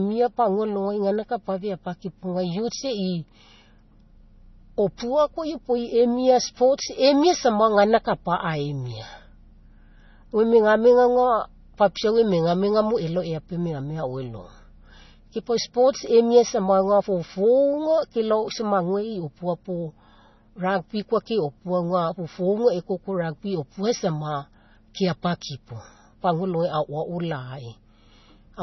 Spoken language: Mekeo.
femia pagua alogai gaina kapa feapakipo auga youths e'i opua koa iopoi emia sports emia samagai gaina kap a aemia. Gome megamega auga, papiau emegamega mo elao eapa megamega ao elogo. Ke pau sports emia sama fofouga elaokelao isa maguai e'i opua puo rugby koa keopua auga fofouga ekoko rugby eopua sama, keapakipo pagua alogai aoao lai.